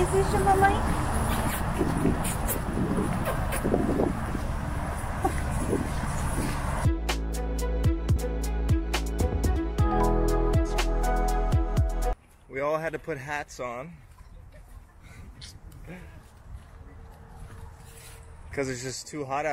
gezeceğim ama. We all had to put hats on. because it's just too hot out